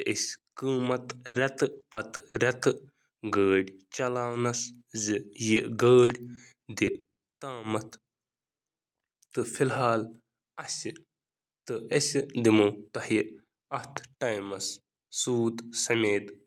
ہیکہٕ یہٕ اَکُوُہہ، ترٛووُہہ یا پنٛژوُہہ, تام زیادٕ أستھ۔